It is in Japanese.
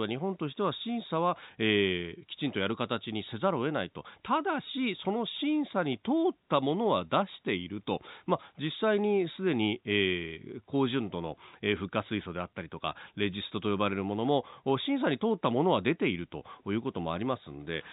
は日本としては審査は、えー、きちんとやる形にせざるを得ないとただしその審査に通ったものは出していると、まあ、実際にすでに、えー、高純度の、えー、復活水素であったりとかレジストと呼ばれるものも審査に通ったものは出ているということもありますので、